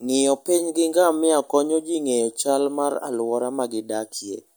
Ng'iyo piny gi ngamia konyo ji ng'eyo chal mar alwora ma gidakie.